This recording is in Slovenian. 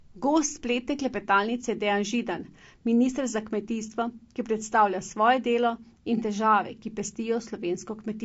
Gost spletne klepetalnice je Dejan Židan, minister za kmetijstvo, ki predstavlja svoje delo in težave, ki pestijo slovensko